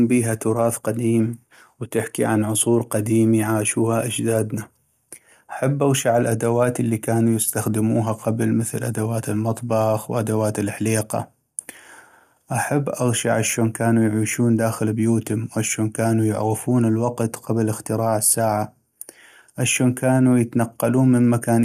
بيها تراث قديم وتحكي عن عصور قديمي عاشوها اجدادنا ، احب اغشع الادوات اللي كانوا يستخدموها قبل ، مثل ادوات المطبخ وادوات الحليقا ، احب اغشع اشون كانوا يعيشون داخل بيوتم ، واشون كانوا يعغفون الوقت قبل اختراع الساعة ، اشون كانوا يتنقلون من مكان